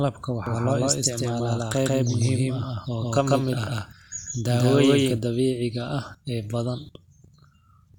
Malabka waxaa loo isticmaalaa qayb muhiim ah oo ka mid ah dawooyinka dabiiciga ah ee badan.